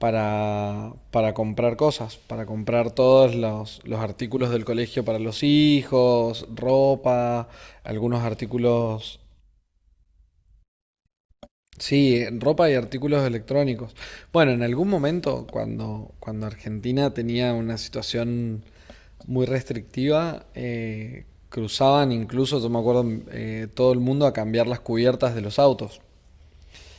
para, para comprar cosas, para comprar todos los, los artículos del colegio para los hijos, ropa, algunos artículos, sí, ropa y artículos electrónicos. Bueno, en algún momento cuando, cuando Argentina tenía una situación muy restrictiva. eh, cruzaban incluso, yo me acuerdo, eh, todo el mundo a cambiar las cubiertas de los autos.